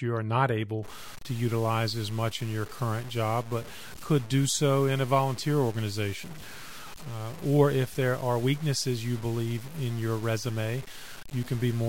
you are not able to utilize as much in your current job, but could do so in a volunteer organization. Uh, or if there are weaknesses you believe in your resume, you can be more